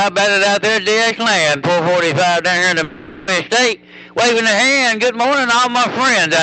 about it out there, DX Land? 445 down here in the State waving a hand. Good morning, all my friends out